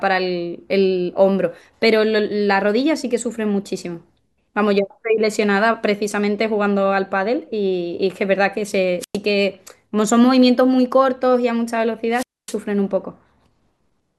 para el, el hombro, pero lo- la rodilla sí que sufre muchísimo. Vamos, yo estoy lesionada precisamente jugando al pádel y, y es que es verdad que se, que, como son movimientos muy cortos y a mucha velocidad, sufren un poco.